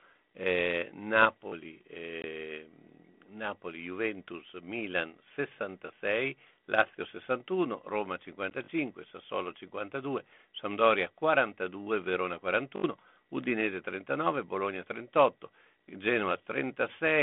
Napoli Napoli, Juventus, Milan 66, Lazio 61, Roma 55, Sassolo 52, Sampdoria 42, Verona 41, Udinese 39, Bologna 38, Genova 36,